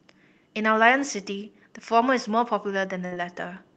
in our Lion City the former is more popular than the latter